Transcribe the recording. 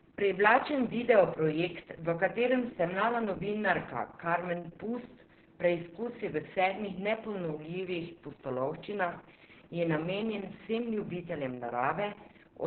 Privlačen video projekt, v katerem se mlada novinarka Karmen Pust preizkusi v sedmih neponovljivih pustolovščinah, je namenjen vsem ljubiteljem narave,